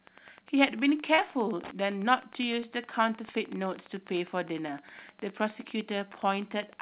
he had been careful then not to use the counterfeit notes to pay for dinner the prosecutor pointed